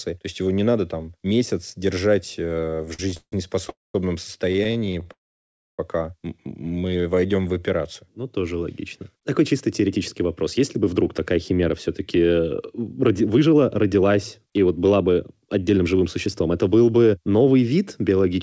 То есть его не надо там месяц держать э, в жизнеспособном состоянии, пока мы войдем в операцию. Ну, тоже логично. Такой чисто теоретический вопрос. Если бы вдруг такая химера все-таки э, ради... выжила, родилась, и вот была бы отдельным живым существом. Это был бы новый вид биологический,